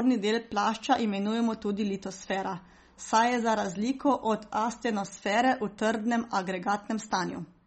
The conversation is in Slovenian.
del plašča imenujemo tudi litosfera, saj je za razliko od astenosfere v trdnem agregatnem stanju.